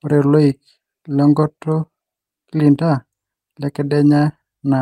ore loik le ngoto kilindar le kedienye na